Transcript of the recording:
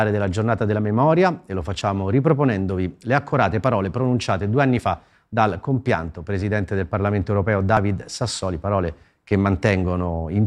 della giornata della memoria e lo facciamo riproponendovi le accorate parole pronunciate due anni fa dal compianto presidente del Parlamento europeo David Sassoli, parole che mantengono